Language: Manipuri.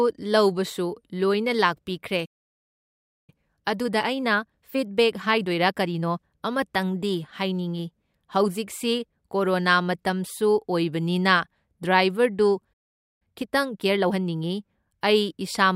ꯂꯧꯕꯁꯨ ꯂꯣꯏꯅ ꯂꯥꯛꯄꯤꯈ꯭ꯔꯦ, ꯑꯗꯨꯗ ꯑꯩꯅ ꯐꯤꯠꯕꯦꯛ ꯍꯥꯏꯗꯣꯏꯔꯥ ꯀꯔꯤꯅꯣ ꯑꯃꯇꯪꯗꯤ ꯍꯥꯏꯅꯤꯡꯢ, ꯍꯧꯖꯤꯛꯁꯤ ꯀꯣꯔꯣꯅꯥ ꯃꯇꯝꯁꯨ ꯑꯣꯏꯕꯅꯤꯅ ꯗ꯭ꯔꯥꯏꯕꯔꯗꯨ ꯈꯤꯠꯇꯪ ꯀ꯭ꯌꯦꯔ ꯂꯧꯍꯟꯅꯤꯡꯢ, ꯑꯩ ꯏꯁꯥꯃꯛ